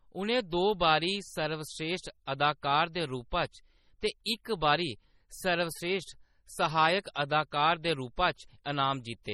उʼनें दो बारी सर्वस्रेश्ठ अदाकार दे रूपा च ते इक बारी सर्वस्रेश्ठ सहायक अदाकार दे रूपा च इनाम जित्ते।